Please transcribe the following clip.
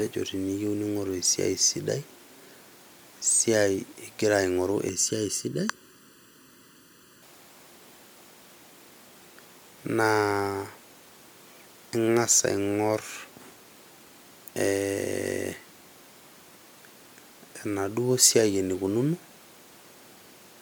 atejo teniyieu ningoru esiai sidai ,esiai , ingira aingoru esiai sidai naa ingas aingor ee enaduoo siai enikununo ,